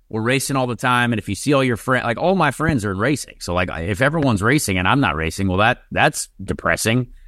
we're racing all the time, and if you see all your friends, like all my friends are in racing, so like if everyone's racing and I'm not racing, well, that that's depressing.